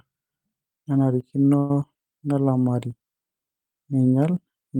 nenarikino nelamari neinyal